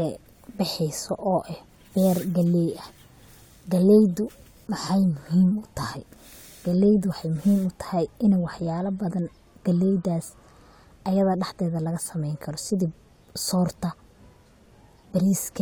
bexeyso oo ah beer galey ah, galeydu maxay muhim utahay, galeydu waxay muhim utahay ini wax yala badan ayada laga sameeyn karo ,sidi soorta, bariska